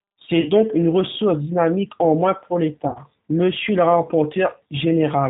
C’est donc une ressource dynamique en moins pour l’État, monsieur le rapporteur général